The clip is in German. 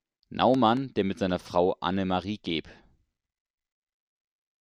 Naumann, der mit seiner Frau Anna Marie geb.